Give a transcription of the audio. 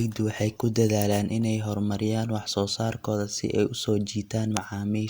waxay ku dadaalaan inay horumariyaan wax soo saarkooda si ay u soo jiitaan macaamiisha.